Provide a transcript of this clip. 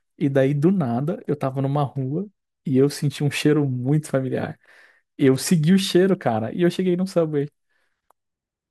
E daí, do nada, eu tava numa rua e eu senti um cheiro muito familiar. Eu segui o cheiro, cara, e eu cheguei num Subway.